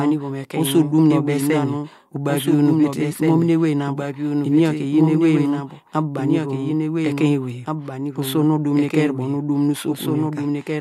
banu ivom ekeina ewey nu ewey na nu oso odum nu obewuse yor uba- vi, nu uviti imomini ewey nu abo eni yor ka eyin ewey nu abo banu ivom ekein ewey yor, oso nu odum mi ikun